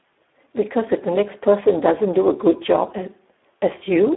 because if the next person doesn't do A good job as you